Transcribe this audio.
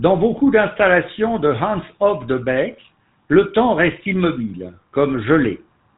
Dans beaucoup d’installations de Hans Op de Beeck le temps reste immobile, comme gêlé.